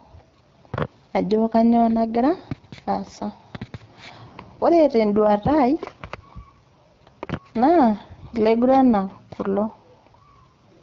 ajo kanyioo nagira, aasa. Ore teduata ai, naa ilaiguranak kulo.